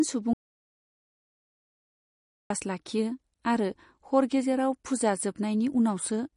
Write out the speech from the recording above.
सुबुङा उपवास लाखियो आरो हर गेजेराव फुजा जोबनायनि उनावसो